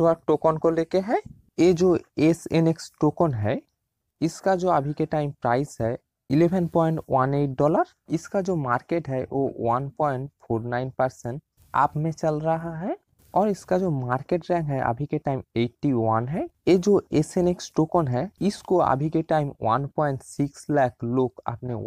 network token को लेके है ये जो एस एन एक्स टोकन है इसका जो अभी के टाइम प्राइस है eleven point one eight dollar इसका जो मार्केट है वो one point four nine percent आप में चल रहा है और इसका जो मार्केट रैंक है अभी के टाइम 81 है ये जो एस एन एक्स टोकन है इसको अभी के टाइम 1.6 लाख लोग अपने